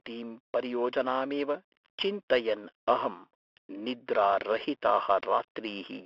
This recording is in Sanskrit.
परियोजनामेव चिन्तयन् अहं निद्रारहिताः रात्रीः